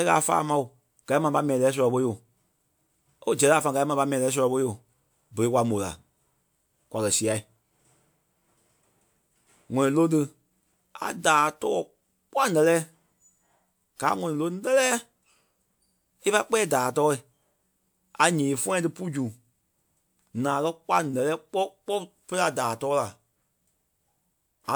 a faa ma ooo. Gaa le a pai mɛni lɛlɛ sɔlɔ ɓoi ooo. Ooo zɛ̂rɛ a faa gɛɛ le ŋa pâi mɛni lɛlɛ sɔlɔ ɓoi ooo. Bere kwa mò la kwa kɛ̀ sia. ŋɔni loŋ ti a daa tɔɔ kpɔ́ a ǹɛ́lɛɛ. Gaa a ŋɔni loŋ lɛ́lɛ. Í pai kpɛɛ daa tɔɔ a yee fũa ti pú zu naa a kɛ̀ kpɔ́ a ǹɛ́lɛɛ kpɔ́ kpɔ́ pere a daa tɔɔ la. A